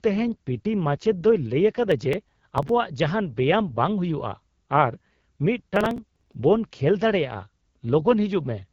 ᱛᱮᱦᱮᱧ P T ᱢᱟᱪᱮᱫ ᱫᱚ ᱞᱟᱹᱭ ᱟᱠᱟᱫᱟᱭ ᱡᱮ, ᱟᱵᱚᱣᱟᱜ ᱡᱟᱦᱟᱱ ᱵᱮᱭᱟᱢ ᱵᱟᱝ ᱦᱩᱭᱩᱜᱼᱟ ᱟᱨ ᱑ ᱴᱟᱲᱟᱝ ᱵᱚᱱ ᱠᱷᱮᱞ ᱫᱟᱲᱮᱭᱟᱜᱼᱟ ! ᱞᱚᱜᱚᱱ ᱦᱤᱡᱩᱜ ᱢᱮ,